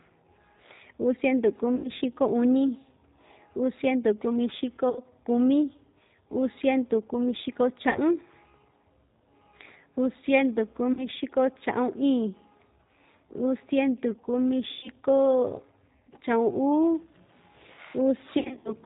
uu siendu kumixiko uñi, uu siendu kumixiko kumi, uu siendu kumixiko cha'un, uu siendu kumixiko cha'un iin, uu siendu kumixiko cha'un uu, uu siendu